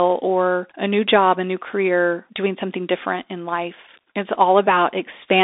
or a new job, a new career, doing something different in life. It's all about expansion